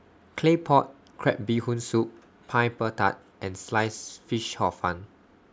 Claypot Crab Bee Hoon Soup Pineapple Tart and Sliced Fish Hor Fun